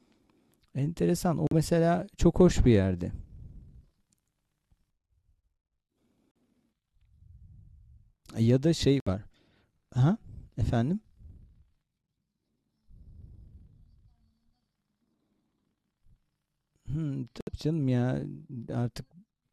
Enteresan. O mesela çok hoş bir yerdi. Ya da şey var. Aha, efendim? Hmm, tabii canım ya artık